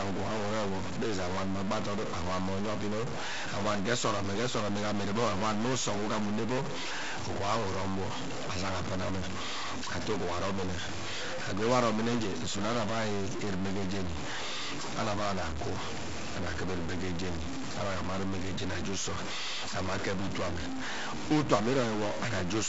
ugwugha edwe uromiwo gbene zaa awan me agbai adono awan mme uyee. Opino awan mme ke sot rememo ngee sot me ighana irume o awan mme uso, ugee uso me ighem inep oh ugwuewe uromwo azagha abunam atee ugwugha aromini agwee ewe aromine ugee nsume aravai irume gee jeni ani avai ani akuru ani, kuvaa inume gee jeni ani, anarume gee jeni ani, Kuvaa irume gee jeni agee uso anuma kep utuume utuume iroiwo ani jee